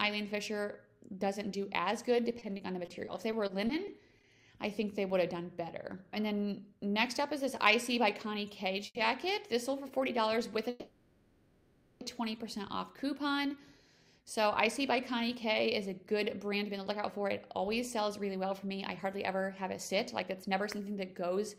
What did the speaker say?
Eileen Fisher doesn't do as good depending on the material. If they were linen, I think they would have done better. And then next up is this IC by Connie K jacket. This sold for $40 with a 20% off coupon. So IC by Connie K is a good brand to be on the lookout for. It always sells really well for me. I hardly ever have it sit. Like that's never something that goes